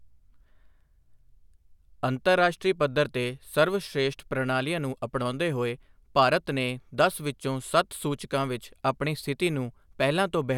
ਅੰਤਰਰਾਸ਼ਟਰੀ ਪੱਧਰ ਤੇ ਸਰਵਸ਼੍ਰੇਸ਼ਠ ਪ੍ਰਣਾਲੀਆਂ ਨੂੰ ਅਪਣਾਉਂਦੇ ਹੋਏ ਭਾਰਤ ਨੇ ਦਸ ਵਿੱਚੋਂ ਸੱਤ ਸੂਚਕਾਂ ਵਿੱਚ ਆਪਣੀ ਸਥਿਤੀ ਨੂੰ ਪਹਿਲਾਂ ਤੋਂ